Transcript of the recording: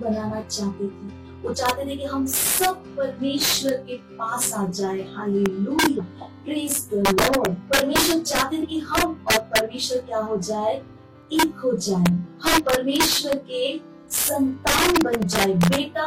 बनाना चाहते थे वो चाहते थे कि हम सब परमेश्वर के पास आ जाए हालेलुया प्रेज द लॉर्ड परमेश्वर चाहते कि हम और परमेश्वर क्या हो जाए एक हो जाए हम परमेश्वर के संतान बन जाए बेटा